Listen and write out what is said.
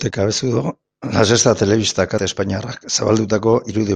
Cabezudo, La Sexta telebista kate espainiarrak zabaldutako irudi